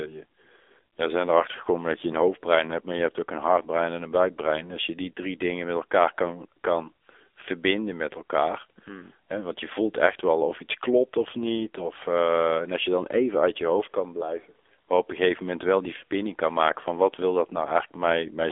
je ja, zijn erachter gekomen dat je een hoofdbrein hebt, maar je hebt ook een hartbrein en een buikbrein. Als je die drie dingen met elkaar kan, kan verbinden met elkaar. Hmm. Hè, want je voelt echt wel of iets klopt of niet. Of, eh, en als je dan even uit je hoofd kan blijven. Maar op een gegeven moment wel die verbinding kan maken van wat wil dat nou eigenlijk mij, mij